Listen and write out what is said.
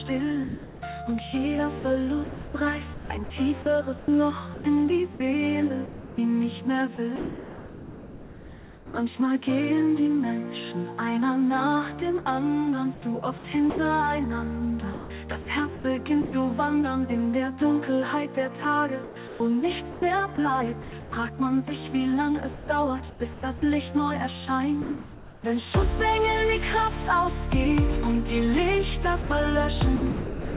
still, und jeder Verlust reißt ein tieferes Loch in die Seele, die nicht mehr will. Manchmal gehen die Menschen einer nach dem anderen zu oft hintereinander. Das Herz beginnt zu wandern in der Dunkelheit der Tage, wo nichts mehr bleibt. Fragt man sich, wie lang es dauert, bis das Licht neu erscheint. Wenn Schutzengel die Kraft ausgeht und die Lichter verlöschen,